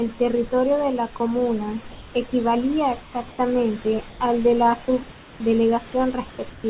El territorio de la comuna equivalía exactamente al de la subdelegación respectiva.